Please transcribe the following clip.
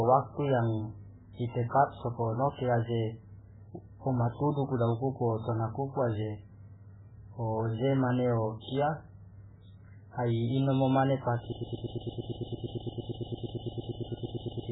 waktu yang itepat sokonoke aje woma tuduku daukuku o tonakuku de aje oje mane okia ai inomo pake